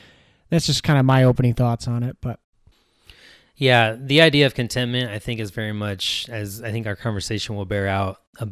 that's just kind of my opening thoughts on it. But yeah, the idea of contentment, I think, is very much as I think our conversation will bear out